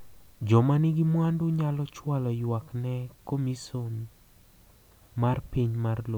Joma nigi mwandu nyalo chwalo ywak ne Komision mar Piny mar